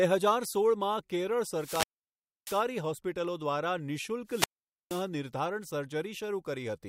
હજાર સોળમાં, કેરળ હોસ્પિટલો દ્વારા નિઃશુલ્ક પુનઃનિર્ધારણ સર્જરી શરૂ કરી હતી.